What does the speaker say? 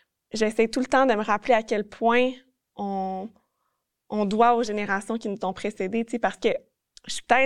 j'essaie tout le temps de me rappeler à quel point on, on doit aux générations qui nous ont précédées. Parce que je suis peut-être